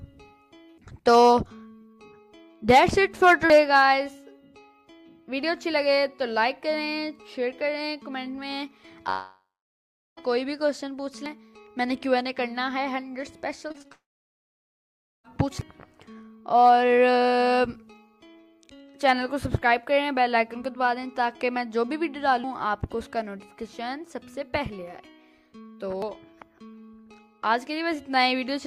तो that's it for today guys video अच्छी लगे तो लाइक करें शेयर करें कमेंट में कोई भी क्वेश्चन पूछ लें मैंने क्यू एन ए करना है हंड्रेड स्पेशल्स आप पूछ और चैनल को सब्सक्राइब करें बेल आइकन को दबा दें ताकि मैं जो भी वीडियो डालूँ आपको उसका नोटिफिकेशन सबसे पहले आए तो आज के लिए बस इतना ही वीडियो अच्छी